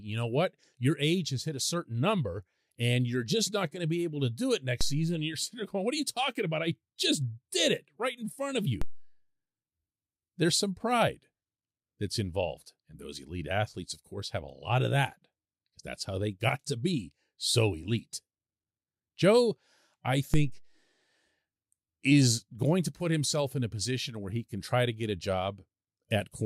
you know what? Your age has hit a certain number and you're just not going to be able to do it next season. And you're sitting there going, what are you talking about? I just did it right in front of you. There's some pride that's involved. And those elite athletes, of course, have a lot of that because that's how they got to be so elite. Joe, I think is going to put himself in a position where he can try to get a job at